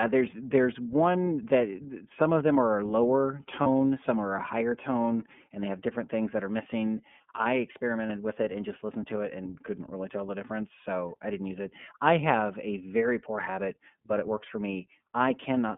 works. there's there's one that some of them are a lower tone some are a higher tone and they have different things that are missing i experimented with it and just listened to it and couldn't really tell the difference so i didn't use it i have a very poor habit but it works for me i cannot